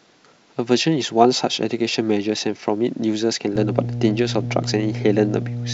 aversion is one such education measure and from IT users can learn about the dangers of drug and inhalant abuse